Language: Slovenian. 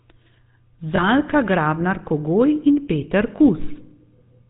Zalka Grabnar Kogoj in Peter Kus.